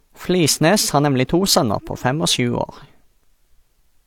Flisnes har nemlig to sønner på fem og sju år.